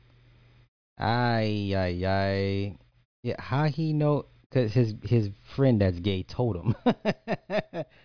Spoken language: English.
Ay ay ay. Yeah, how he know? Cause his his friend that's gay told him.